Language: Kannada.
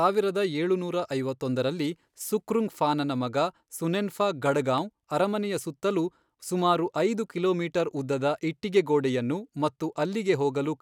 ಸಾವಿರದ ಏಳುನೂರ ಐವತ್ತೊಂದರಲ್ಲಿ, ಸುಖ್ರುಂಗ್ಫಾನನ ಮಗ ಸುನೆನ್ಫಾ ಗಢಗಾಂವ್ ಅರಮನೆಯ ಸುತ್ತಲೂ ಸುಮಾರು ಐದು ಕಿಲೋಮೀಟರ್ ಉದ್ದದ ಇಟ್ಟಿಗೆ ಗೋಡೆಯನ್ನು ಮತ್ತು ಅಲ್ಲಿಗೆ ಹೋಗಲು